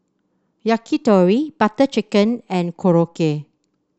Yakitori Butter Chicken and Korokke